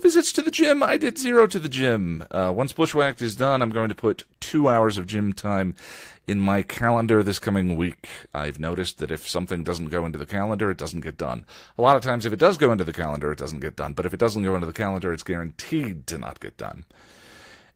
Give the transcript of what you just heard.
visits to the gym. I did zero to the gym. Uh, once Bushwhacked is done, I'm going to put two hours of gym time in my calendar this coming week. I've noticed that if something doesn't go into the calendar, it doesn't get done. A lot of times, if it does go into the calendar, it doesn't get done. But if it doesn't go into the calendar, it's guaranteed to not get done.